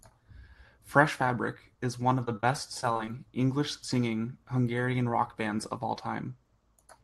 FreshFabrik is one of the best-selling English-singing Hungarian rock bands of all time.